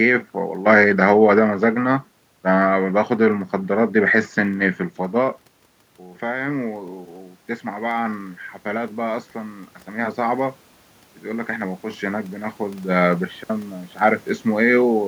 كيف والله ده هو ده مزاجنا ده أنا باخد المخدرات دي بحس اني في الفضاء وفاهم و- وبتسمع بقى عن حفلات بقى اصلا اساميها صعبه بيقول لك احنا بنخش هناك بناخد آه، برشام مش عارف اسمه ايه